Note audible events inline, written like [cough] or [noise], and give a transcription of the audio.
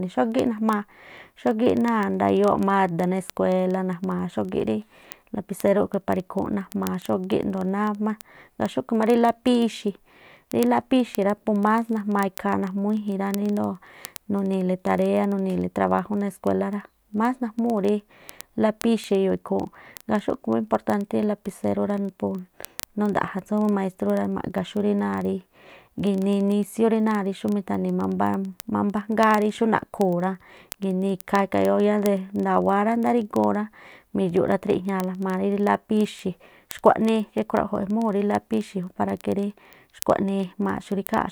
xógíꞌ najmaa, xógíꞌ má náa̱ ndayóo̱ má ada̱ náa̱ eskuélá najmaa xógí rí lapisérú khui̱ para ikhúúnꞌ najmaa xógíꞌ jndoo náá má. Ngaa̱ xúꞌkhu̱ má rí lápí ixi̱, rí lápí ixi̱ pu mas najmaa ikhaa najmúú i̱jjin rá ndoo̱ nuni̱i̱le taréá nuni̱le trabájú náa̱ eskuélá rá más najmúu̱ rí lápí ixi̱ eyo̱o̱ ikhúúnꞌ. Ŋgaa̱ xúꞌkhu̱ má importántí lapiserú rá, [unintelligible] nundaꞌja xúrí maestrú rá para xúrí gi̱nii inisiú rí náa̱ xú mi̱tha̱ni̱ mámbaa mámbá ajngáá rí naꞌkhu̱u̱ rá, gi̱nii ikhaa ikayóó ri yáá de inda̱wáá rá ndáriguu rá, midxu̱rathrijña̱a̱la jma̱a rí lápí ixi̱, xkuaꞌnii ikhruaꞌjo̱ ejmúu̱ rí lápí ixi̱ para que rí xkuaꞌnii ejmúu̱ rí ikháa̱nꞌxu̱